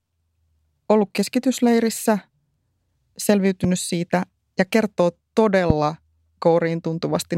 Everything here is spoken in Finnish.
ollut keskitysleirissä, selviytynyt siitä ja kertoo todella kouriin tuntuvasti